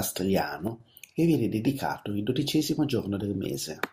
zoroastriano le viene dedicato il dodicesimo giorno del mese.